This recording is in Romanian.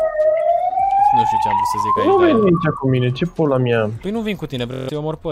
Nu știu ce am vrut să zic aici. Nu vin nici cu mine, ce pula mea. Păi nu vin cu tine, vreau să-i omor pe